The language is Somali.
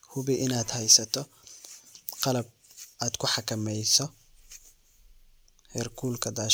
Hubi inaad haysato qalab aad ku xakamayso heerkulka